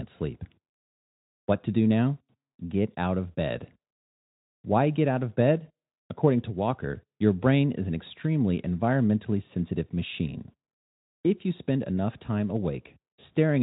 sleep. What to do now? Get out of bed. Why get out of bed? According to Walker, your brain is an extremely environmentally sensitive machine. If you spend enough time awake, staring